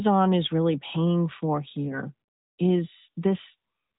Amazon is really paying for here is this